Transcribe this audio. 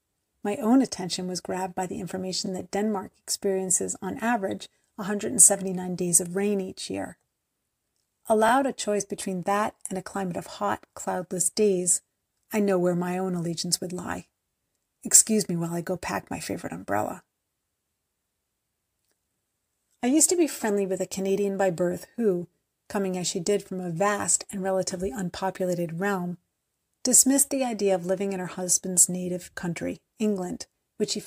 My own attention was grabbed by the information that Denmark experiences, on average, 179 days of rain each year. Allowed a choice between that and a climate of hot, cloudless days, I know where my own allegiance would lie. Excuse me while I go pack my favorite umbrella. I used to be friendly with a Canadian by birth who, coming as she did from a vast and relatively unpopulated realm, dismissed the idea of living in her husband's native country, England, which she